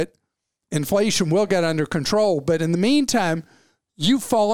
but inflation will get under control. But in the meantime, you've fallen